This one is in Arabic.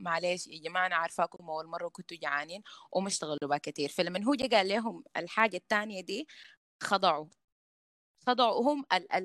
معلش يا جماعة أنا عارفاكم أول مرة كنتوا جعانين وما اشتغلوا بقى كتير فلما هو جا قال لهم الحاجة التانية دي خضعوا فضعوا هم